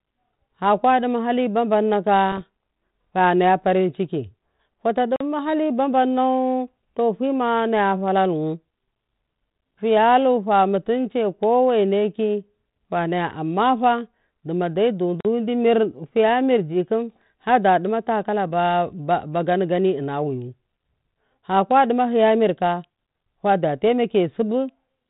fukwa ɗima haliba bannaka fa naye farinciki fata dimma hali ba ban nau to fima naya falaluwu fiyalu famutunce kowe neki fanaya am mafa duma dai du du dimir fiya mir jiki fada ɗima takala bag ani gani ina wuyu fa kadima fiya mirka fada taimake subu